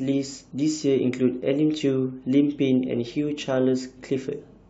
list This Year include Elim Chew Lim Pin and Hugh Charles Clifford